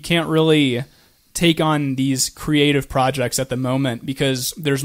can't really." take on these creative projects at the moment because there's